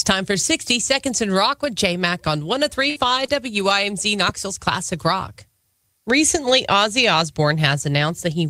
time for 60 Seconds in Rock with J Mac on 1035 WIMZ Knoxville's Classic Rock. Recently, Ozzy Osbourne has announced that he